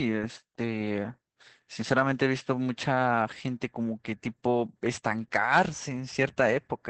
este, sinceramente he visto mucha gente como que tipo estancarse en cierta época.